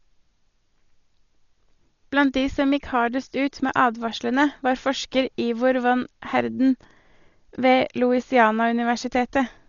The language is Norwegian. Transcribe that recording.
Blant de som gikk hardest ut med advarslene var forsker Ivor van Heerden ved Louisiana-universitetet.